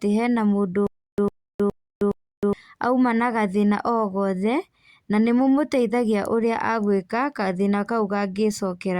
atĩ hena mũndũ auma na gathĩna o gothe, na nĩ mũmũteithagi ũrĩa agwĩka gathĩna kau kangĩcokera